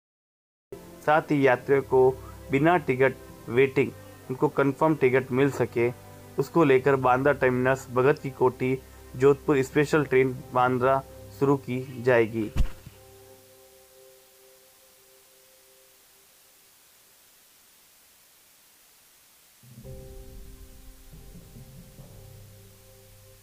बेहतर साथ ही यात्रियों को बिना टिकट वेटिंग उनको कंफर्म टिकट मिल सके उसको लेकर बांद्रा टर्मिनस भगत की कोटी जोधपुर स्पेशल ट्रेन बांद्रा शुरू की जाएगी